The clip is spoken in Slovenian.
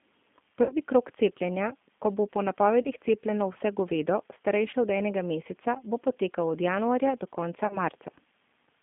Prvi krog cepljenja, ko bo po napovedih cepljeno vse govedo, starejše od enega meseca, bo potekal od januarja do konca marca.